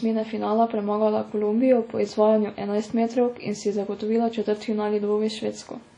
osmine finala premagala Kolumbijo po izvajanju enajstmetrovk in si zagotovila četrtfinalni dvoboj s Švedsko.